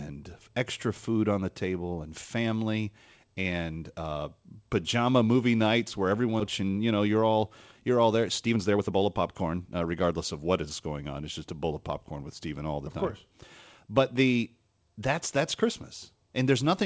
and extra food on the table and family and uh, pajama movie nights where everyone's couch and you know you're all you're all there. Stephen's there with a bowl of popcorn, uh, regardless of what is going on. It's just a bowl of popcorn with Steven all the of time. Course. But the that's that's Christmas, and there's nothing